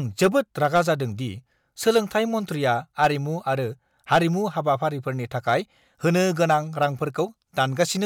जोबोद रागा जादों दि सोलोंथाय मन्थ्रिया आरिमु आरो हारिमु हाबाफारिफोरनि थाखाय होनो गोनां रांफोरखौ दानगासिनो